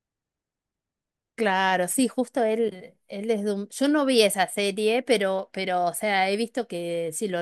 Claro, sí, justo él, él es de un- Yo no vi esa serie, pero, pero, o sea, he visto que sí, lo,